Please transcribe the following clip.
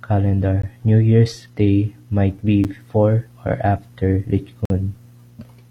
calendar, New Year's Day might be before or after Lichun.